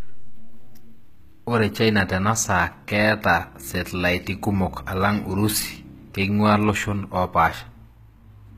Ore China tenasaa keta setlaiti kumok alang Urusi keingua loshon opasha.